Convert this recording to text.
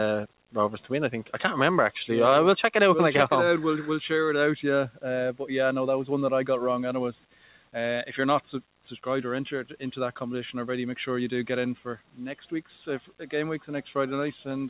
uh, Rovers to win. I think I can't remember actually. Yeah. we'll check it out we'll when I get home. Out. We'll we'll share it out. Yeah. Uh, but yeah, no, that was one that I got wrong, and it was uh, if you're not subscribed or entered into that competition already, make sure you do get in for next week's uh, uh game weeks so next Friday night. And